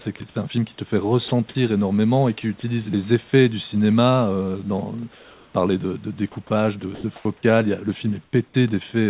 C'est un film qui te fait ressentir énormément et qui utilise les effets du cinéma on euh, dans, de, découpage, de, de focal. le film est pété d'effets,